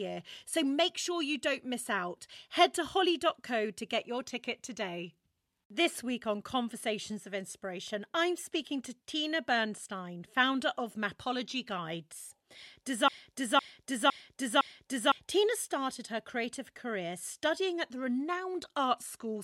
year, so make sure you don't miss out. Head to holly.co to get your ticket today. This week on Conversations of Inspiration, I'm speaking to Tina Bernstein, founder of Mapology Guides. Designer, Tina started her creative career studying at the renowned art school